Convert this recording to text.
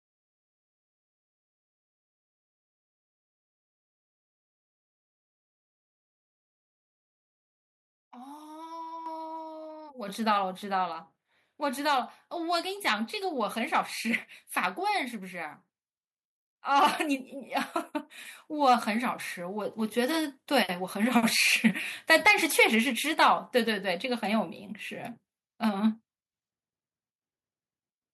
哦，我知道了，我知道了，我知道了。呃我跟你讲，这个我很少吃，法棍是不是？啊、你你，我很少吃，我我觉得对我很少吃，但但是确实是知道，对对对，这个很有名，是，嗯